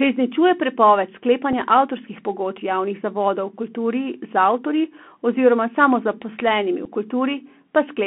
Če izničuje prepoved sklepanja avtorskih pogodb javnih zavodov v kulturi z avtorji oziroma samozaposlenimi v kulturi, pa